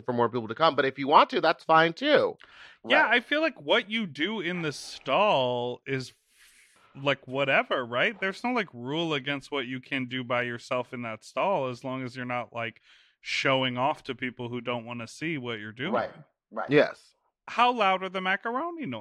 for more people to come, but if you want to, that's fine too. Right. Yeah, I feel like what you do in the stall is like whatever, right? There's no like rule against what you can do by yourself in that stall as long as you're not like showing off to people who don't want to see what you're doing. Right. Right. Yes. How loud are the macaroni